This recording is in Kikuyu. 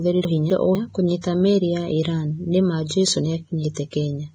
yahũthĩrire "ũhinya" kũnyiita meri ya Irani. Nĩ ma 'Jesũ niakinyete Kenya.